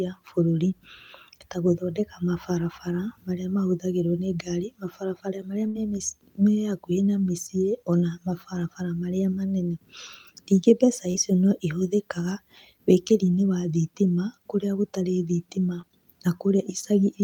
bũrũri, ta gũthondeka mabarabara marĩa mahũthagĩrwo nĩ ngari, mabarabara marĩa me hakuhĩ na mĩciĩ, ona mabarabara marĩa manene. Ningĩ mbeca icio no cihũthĩkaga wĩkĩri-inĩ wa thitima kũrĩa gũtarĩ thitima ta kũrĩa icagi